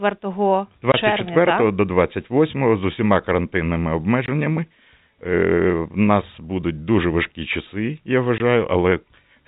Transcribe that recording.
червня. 24 так? до 28 з усіма карантинними обмеженнями. Е, в нас будуть дуже важкі часи, я вважаю, але